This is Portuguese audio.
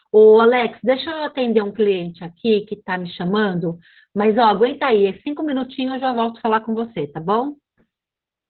O Alex, deixa eu atender um cliente aqui que tá me chamando, mas ó, aguenta aí, é cinco minutinhos eu já volto falar com você, tá bom?